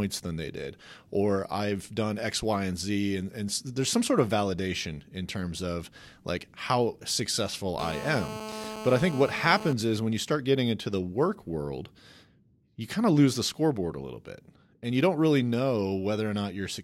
points than they did, or I've done X, Y, and Z, and, and there's some sort of validation in terms of like how successful I am. But I think what happens is when you start getting into the work world, you kind of lose the scoreboard a little bit and you don't really know whether or not you're